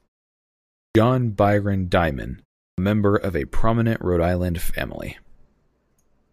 John Byron Diman, member of a prominent Rhode Island family.